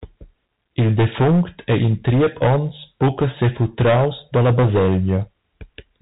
Il defunct ei in triep onns buca sefutraus dalla baselgia.